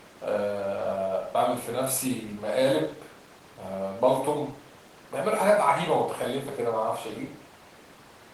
آه بعمل في نفسي مقالب آه بلطم بيعملوا حاجات عجيبه متخلفه كده ما اعرفش ايه